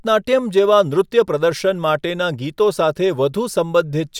ભરતનાટ્યમ જેવા નૃત્ય પ્રદર્શન માટેના ગીતો સાથે વધુ સંબંધિત